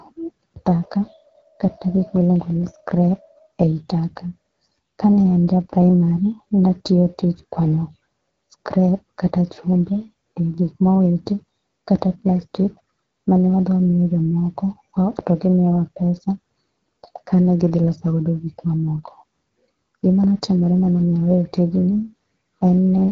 taka kata gik miluongo ni scrap ei taka. Kane an ja primary natiyo tich mar kwanyo scrap kata chumbe e gik mowiti kata plastic mane wadhi wamiyo jomoko to gimiyo wa pesa to gidhi loso go gik mamoko. Gimane otimore momiyo naweyo tijni en ni